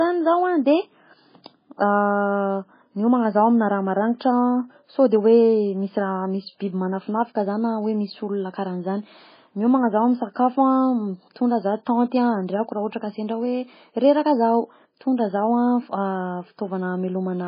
zany zaho a, de miomagna zah aminà raha maragnitra, sode hoe misy raha misy biby magnafignafika zany na hoe misy olona karaha anzay, miomagna zah amy sakafo a, mitondra zah tente handràko raha ohatra ka sendra hoe reraka zaho, mitondra zaho a fitaovagna hamelomana